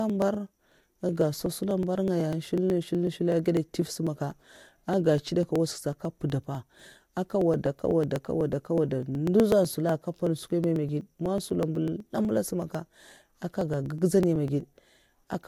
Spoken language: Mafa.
aga ntsèdak nwatsak sa nkè mpuda'pankè mbudzan nyam èh gèd ngèts nga mbar ngaya ngè ntsèdak ngwo nwgow nga nwodè nkè azun nduzh nsula man nsula mba ma sungaya mpèn nkzlèng gèd